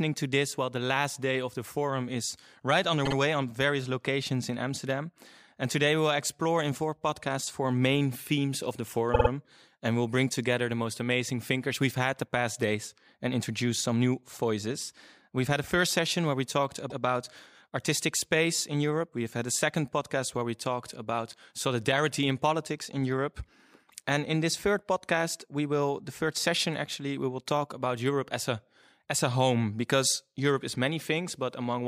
to this while the last day of the forum is right underway on various locations in Amsterdam. And today we will explore in four podcasts four main themes of the forum, and we'll bring together the most amazing thinkers we've had the past days and introduce some new voices. We've had a first session where we talked about artistic space in Europe. We have had a second podcast where we talked about solidarity in politics in Europe. And in this third podcast, we will, the third session actually, we will talk about Europe as a as a home because Europe is many things, but among